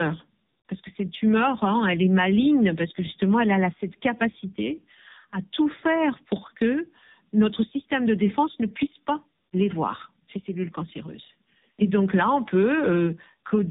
parce que cette tumeur, hein, elle est maligne, parce que justement, elle a cette capacité à tout faire pour que notre système de défense ne puisse pas les voir, ces cellules cancéreuses. Et donc là, on peut euh,